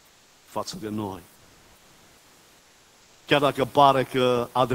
față de noi. Chiar dacă pare că